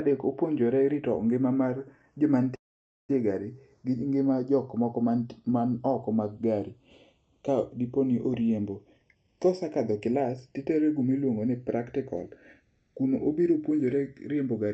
opuonjore rito ngima mar joma nitie e gari gi ngima jokmoko man oko mag gari kadipo ni oriembo. Kosekadho kilas titere kumiluongo ni practical. Kuno obiro puonjore riembo gari